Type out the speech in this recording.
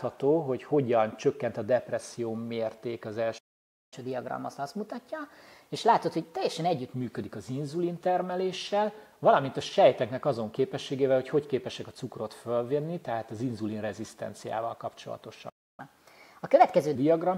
látható, hogy hogyan csökkent a depresszió mérték, az első diagram azt mutatja, és látod, hogy teljesen együtt működik az inzulin termeléssel, valamint a sejteknek azon képességével, hogy hogy képesek a cukrot fölvenni, tehát az inzulin rezisztenciával kapcsolatosan. A következő diagram